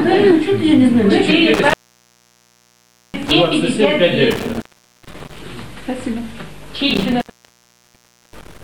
Что-то я не знаю. 427, 59. Спасибо. Чей